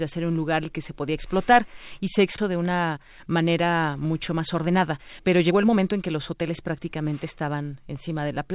de hacer un lugar el que se podía explotar y se explotó. hecho de una manera mucho más ordenada, pero llegó el momento en que los hoteles prácticamente estaban encima de la